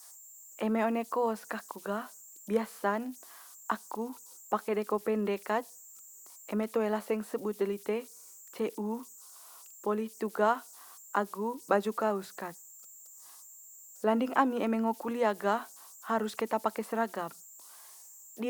eme one kos kaku gah biasa'n aku pake deko pendek kat eme toe laseng sebut lite ce- u, poli hitu gah agu baju kaus kat. landing ami eme ngo kulia gah harus keta pake seragam